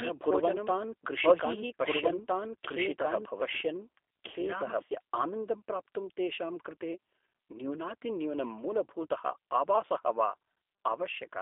मध्याह्नभोजनं बहिः कुर्वन्तान् कृषिकान् पश्यन् खेदः भवति। विरामस्य आनन्दं प्राप्तुं तेषां कृते न्यूनातिन्यूनं मूलभूतः आवासः वा आवश्यकः।